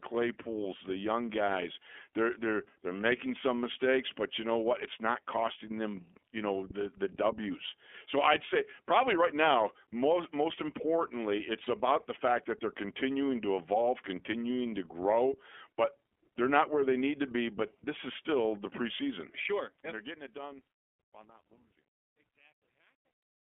Claypools. the young guys, they're they're they're making some mistakes, but you know what? It's not costing them, you know, the the W's. So I'd say probably right now, most most importantly, it's about the fact that they're continuing to evolve, continuing to grow, but they're not where they need to be. But this is still the preseason. Sure, and they're getting it done while not losing. Exactly, and I think